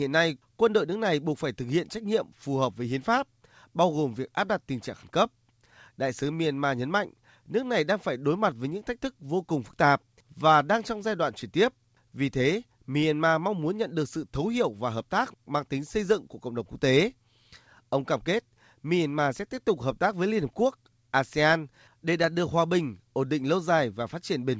hiện nay, quân đội nước này buộc phải thực hiện trách nhiệm phù hợp với hiến pháp, bao gồm việc áp đặt tình trạng khẩn cấp. Đại sứ Myanmar nhấn mạnh, nước này đang phải đối mặt với những thách thức vô cùng phức tạp và đang trong giai đoạn chuyển tiếp. Vì thế, Myanmar mong muốn nhận được sự thấu hiểu và hợp tác mang tính xây dựng của cộng đồng quốc tế. Ông cam kết Myanmar sẽ tiếp tục hợp tác với Liên Hợp Quốc, ASEAN để đạt được hòa bình, ổn định lâu dài và phát triển bền